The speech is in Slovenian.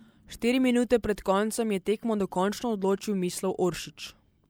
Štiri minute pred koncem je tekmo dokončno odločil Mislav Oršić.